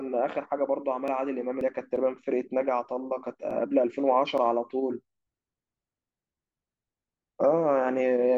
اخر حاجه برضه عملها عادل امام اللي هي كانت تقريبا فرقه ناجي عطا الله كانت قبل 2010 على طول اه يعني